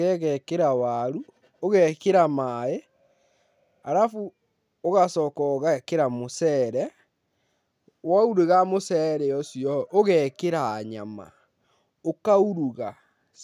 ũgekĩra waru, ũgekĩra maaĩ arabu ũgacoka ũgekĩra mũceere. Wauruga mũceere ũcio ũgekĩra nyama ũkauruga.